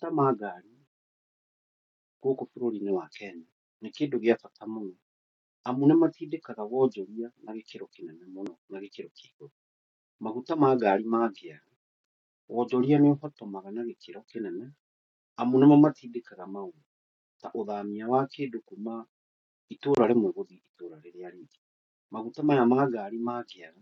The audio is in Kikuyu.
ma ngari, gũkũ bũrũri-inĩ wa Kenya nĩ kĩndũ gĩa bata mũno amu nĩ matindĩkaga wonjoria na gĩkĩro kĩnene mũno na gĩkĩro kia igũru. Maguta ma ngari mangĩaga, wonjoria nĩ ũhotomaga na gĩkĩro kĩnene amu nĩmo matindĩkaga maũndũ. Ta ũthamia wa kĩndũ kuma itũra rĩmwe gũthiĩ itũra rĩngĩ maguta maya ma ngari mangĩaga